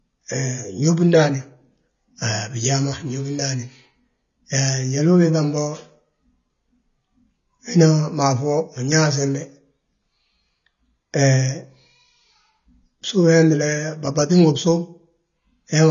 he gyóbi ndaani, bijaama gyóbdi ndaani. He njalu ubiiŧam bo, wina maaf wo, win ñaa sembe, he bsu wentele, babatí ngi bsu, wee